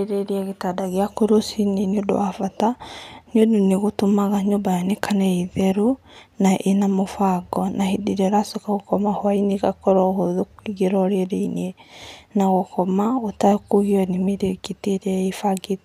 gĩtanda gĩaku rũcinĩ nĩ ũndũ wa bata nĩ ũndũ nĩ gũtũmaga nyũmba yonekane ĩtheru na ĩna mũbango. Na hĩndĩ ĩrĩa ũracoka gũkoma hwainĩ ĩgakorwo ũhũthũ, kũingĩra ũrĩrĩ-inĩ ũgakoma ũtekũgiyo nĩ mĩrĩngĩti ĩrĩa ĩbangĩtwo